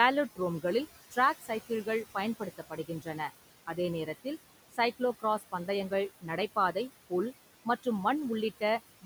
வேலோட்ரோம்களில் track சைக்கிள்கள் பயன்படுத்தப்படுகின்றன, அதே நேரத்தில் சைக்ளோ கிராஸ் பந்தயங்கள் நடைபாதை, புல் மற்றும் மண் உள்ளிட்ட